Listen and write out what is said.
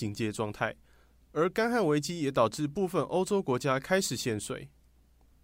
警戒状态。而干旱危机也导致部分欧洲国家开始限水。